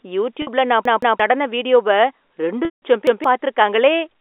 யூட்யூப்ல நான் போட்ட நடன வீடியோவை, ரெண்டு லட்சம் பேர் பாத்துருக்காங்களே..